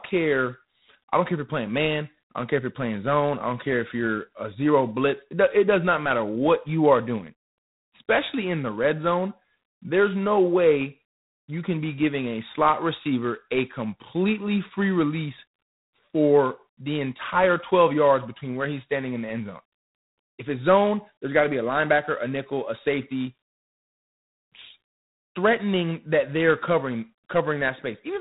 care. I don't care if you're playing man. I don't care if you're playing zone. I don't care if you're a zero blitz. It, do, it does not matter what you are doing, especially in the red zone. There's no way you can be giving a slot receiver a completely free release for the entire 12 yards between where he's standing in the end zone. If it's zone, there's got to be a linebacker, a nickel, a safety threatening that they're covering covering that space. Even